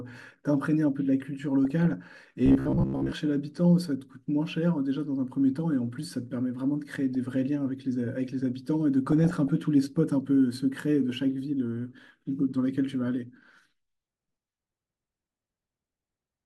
euh, t'imprégner un peu de la culture locale et vraiment dormir chez l'habitant, ça te coûte moins cher euh, déjà dans un premier temps et en plus ça te permet vraiment de créer des vrais liens avec les, avec les habitants et de connaître un peu tous les spots un peu secrets de chaque ville euh, dans laquelle tu vas aller.